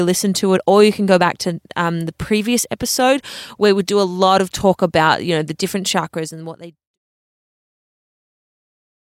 listen to it, or you can go back to um, the previous episode where we do a lot of talk about, you know, the different chakras and what they do. When you connect with one thing,